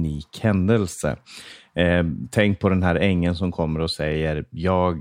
unik händelse. Eh, tänk på den här ängeln som kommer och säger, jag